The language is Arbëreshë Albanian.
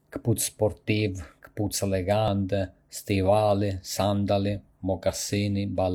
Ka shumë lloje këpucësh, si këpucë sportiv, këpucë elegante, çizme, sandale, mocasini,